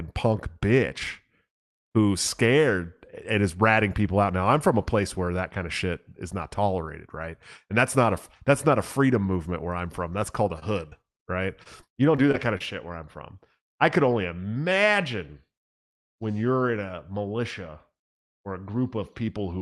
punk bitch who's scared and is ratting people out. Now, I'm from a place where that kind of shit is not tolerated, right? And that's not a that's not a freedom movement where I'm from. That's called a hood, right? You don't do that kind of shit where I'm from. I could only imagine when you're in a militia or a group of people who